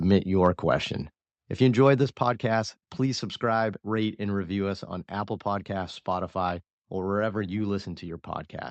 submit your question. If you enjoyed this podcast, please subscribe, rate, and review us on Apple Podcasts, Spotify, or wherever you listen to your podcast.